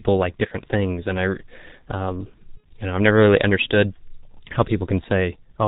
people like different things. And I, um, you know, I've never really understood how people can say, oh,